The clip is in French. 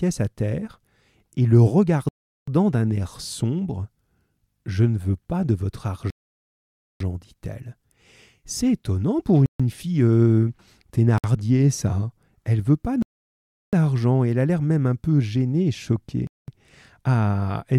pièce à terre, et le regardant d'un air sombre, Je ne veux pas de votre argent, dit-elle. C'est étonnant pour une fille euh, Thénardier, ça. Elle veut pas d'argent et elle a l'air même un peu gênée et choquée. Ah,